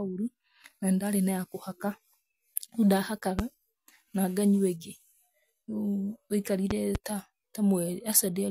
ũru, na nĩ ndarĩ na ya kũhaka. Rĩu ndahakaga na nganyua ĩngĩ. Rĩu waikarire ta ta mweri, aca ndĩarĩ